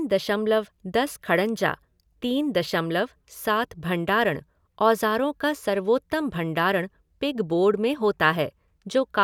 दशमलव दस खड़ंजा, तीन दशमलव सात भण्डारण, औजारों का सर्वोत्तम भण्डारण पिग बोर्ड में होता है जो